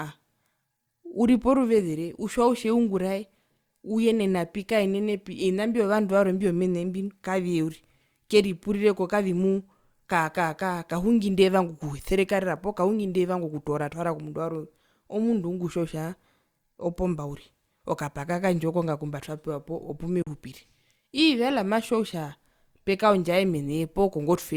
uriporuveze re utjiwa kutja ungurae uyenapi kaenenepi ovina mbio vandu varwe mbio vyomene mbi kavye keripurireko ka ka kahungi ndevanga okuserekarera poo kahungi poo kahungi ndevanga okutoora okutwara komundu warwe omundu ngutjiwa kutja opomba uriri okapaka kandje okonga pumbatwapewa poo opumehupire, ii wella matjiwa kutja pekaondjaye mene ye poo kongotweye